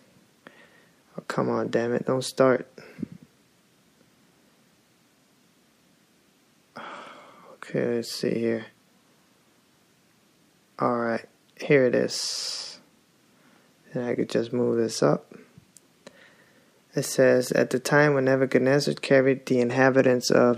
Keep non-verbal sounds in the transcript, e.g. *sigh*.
Oh, come on, damn it, don't start. *sighs* Okay, let's see here. Alright, here it is. And I could just move this up. It says, At the time when Nebuchadnezzar carried the inhabitants of